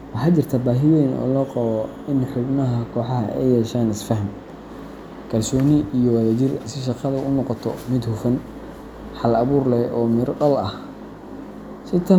Waxaa jirta baahi weyn oo loo qabo in xubnaha kooxaha ay yeeshaan isfaham, kalsooni iyo wadajir si shaqadu u noqoto mid hufan, hal-abuur leh, oo miro dhal ah. Si